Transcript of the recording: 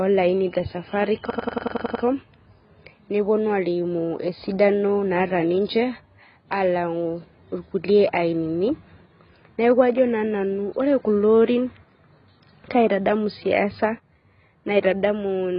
e Safaricom neponu alimu esidano naata ninche alangu nkulie ainini neaku ajo na nanu ore kulo orin kaitadamu siasa naitadamu